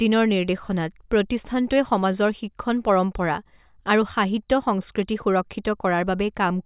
নিৰ্দেশনাত, প্ৰতিষ্ঠানটোৱে সমাজৰ শিক্ষণ পৰম্পৰা আৰু সাহিত্য সংস্কৃতি সুৰক্ষিত কৰাৰ বাবে কাম